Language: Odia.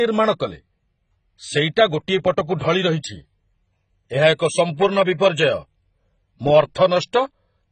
ନିର୍ମାଣ କଲେ, ସେଇଟା ଗୋଟିଏ ପଟକୁ ଢଳିରହିଛି ଏହା ଏକ ସମ୍ପୂର୍ଣ୍ଣ ବିପର୍ଯ୍ୟୟ, ମୋ ଅର୍ଥ ନଷ୍ଟ,